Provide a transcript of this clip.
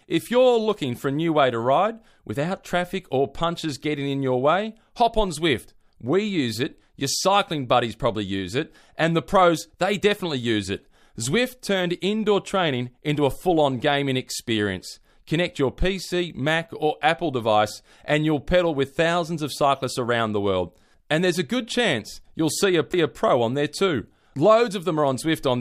If you're looking for a new way to ride without traffic or punches getting in your way, hop on Zwift. We use it, your cycling buddies probably use it, and the pros, they definitely use it. Zwift turned indoor training into a full on gaming experience. Connect your PC, Mac, or Apple device, and you'll pedal with thousands of cyclists around the world. And there's a good chance you'll see a pro on there too. Loads of them are on Zwift on